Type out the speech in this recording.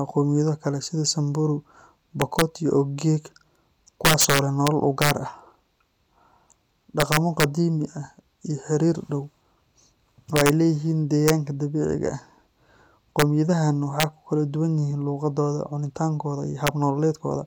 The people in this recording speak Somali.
qowmiyado kale sida Samburu, Pokot, iyo Ogiek kuwaas oo leh nolol u gaar ah, dhaqamo qadiimi ah, iyo xiriir dhow oo ay la leeyihiin deegaanka dabiiciga ah. Qowmiyadahan waxay ku kala duwan yihiin luqadooda, cuntooyinkooda, iyo hab nololeedkooda,